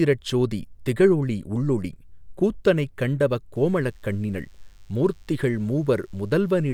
சோதி திகழொளி உள்ளொளி கூத்தனைக் கண்டவக் கோமளக் கண்ணினள் மூர்த்திகள் மூவர் முதல்வ